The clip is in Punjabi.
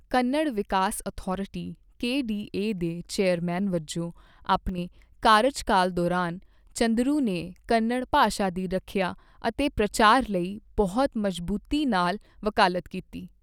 ਕੰਨੜ ਵਿਕਾਸ ਅਥਾਰਟੀ ਕੇਡੀਏ ਦੇ ਚੇਅਰਮੈਨ ਵਜੋਂ ਆਪਣੇ ਕਾਰਜਕਾਲ ਦੌਰਾਨ, ਚੰਦਰੂ ਨੇ ਕੰਨੜ ਭਾਸ਼ਾ ਦੀ ਰੱਖਿਆ ਅਤੇ ਪ੍ਰਚਾਰ ਲਈ ਬਹੁਤ ਮਜ਼ਬੂਤੀ ਨਾਲ ਵਕਾਲਤ ਕੀਤੀ।